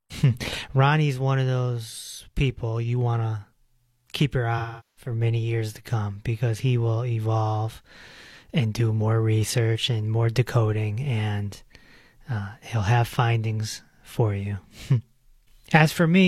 Hmm. Ronnie's one of those people you want to keep your eye many years to come because he will evolve and do more research and more decoding, and uh, he'll have findings for you. Hmm. As for me,